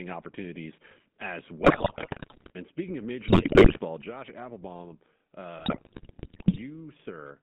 opportunities as well. And speaking of Major League Baseball, Josh Appelbaum, uh, you, sir,